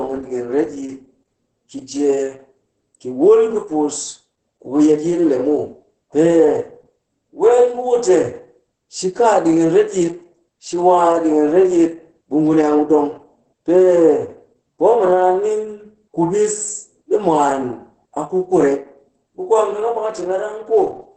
tong a ɗikin retyit ki jee ki wul kɨ puus ku ka yet yil nde muw. Pee weet nguku te shi kaa ɗikin retyit, shi waa dikin retyit, ɓe nguni a ngu dong. Pee poo mu naan nin, kubis ɗi mwaan a ku kuret. Ɓe kwaanga ka mbaa ka cin a rang ku